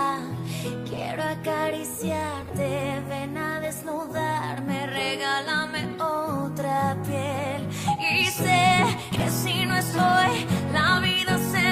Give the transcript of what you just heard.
Quiero acariciarte, ven a desnudarme, regálame otra piel. Y sé que si no es hoy, la vida se